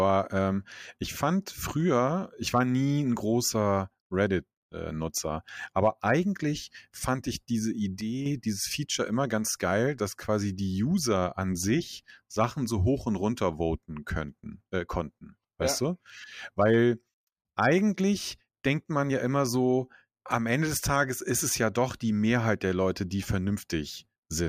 aber ähm, ich fand früher, ich war nie ein großer Reddit. Äh, Nutzer. Aber eigentlich fand ich diese Idee, dieses Feature immer ganz geil, dass quasi die User an sich Sachen so hoch und runter voten könnten, äh, konnten. Weißt ja. du? Weil eigentlich denkt man ja immer so, am Ende des Tages ist es ja doch die Mehrheit der Leute, die vernünftig sind